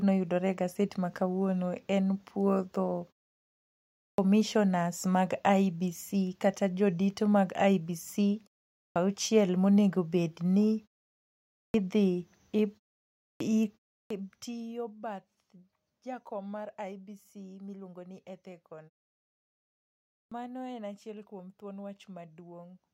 yudore e gaset ma kawuono en puodho commissioners mag IEBC kata jodito mag IEBC auchiel ma onego obed ni idhi tiyo bath jakom mar IEBC miluongo ni Ethekon. Mano en achiel kuom thuon wach maduong'